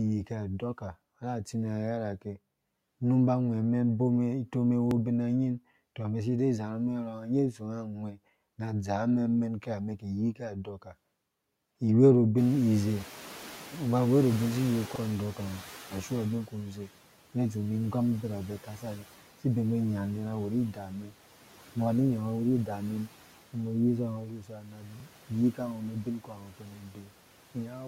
iyike adɔka ra tsi di rhɛrhɛrha ke unum ba angwe umɛn ubemɛn iwu ubina nying tɔ umɛn si dee izarhumɛn urhɔnga ngge itsu unga angwɛ na adzamɛn amɛn ki ha umɛn ki iyike adɔka iwerubin ize, ungo uba uweru biu siyikɔ ndɔkango asi wea ubinkuze, ngge ha itsu umum ingɔm abirabɛ ka sasi ibemumbɔ inyá unera awuri idamɛn aba ni inyà ungo uwuri idamɛn aba ni inyà ungo uwuri idamɛn umbɔ ayisa na arusa na ayika ungo nu ubinku ha ungo ku ni ibee unya abɔɔ